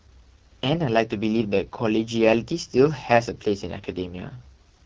and I'd like to believe that collegiality still has a place in academia